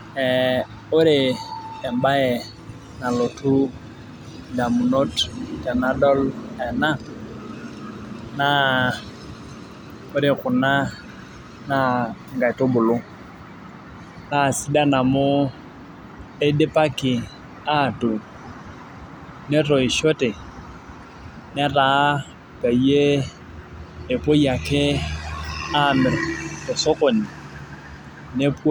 Ee ore embae nalotu ndamunot tanadol ena na ore kuna na nkaitubulu na sidan amu idipaki atuun netoshote netaa peyie epuoi ake amir tosokoni nepuoi